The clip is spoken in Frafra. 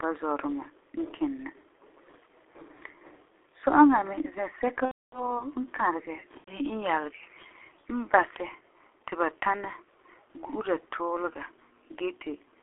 ba zɔduma n kin na. Sɔ'ɔŋa me, zɛsɛka n kãregɛ n yalegɛ n basɛ ti ba tãna gu'ura tuulega gee ti